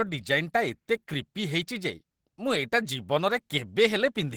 ଡିଜାଇନ୍‌ଟା ଏତେ କ୍ରିପି ହେଇଚି ଯେ ମୁଁ ଏଇଟା ଜୀବନରେ କେବେ ହେଲେ ପିନ୍ଧିବିନି